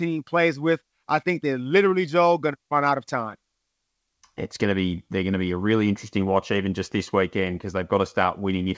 team plays with, I think they're literally, Joe, going to run out of time. It's going to be, they're going to be a really interesting watch even just this weekend because they've got to start winning if